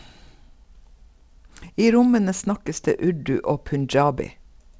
I rommene snakkes det urdu og punjabi.